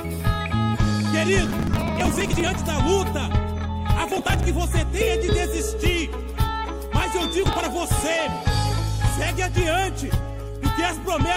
Querido, eu sei que diante da luta, a vontade que você tem é de desistir digo para você: segue adiante, porque as promessas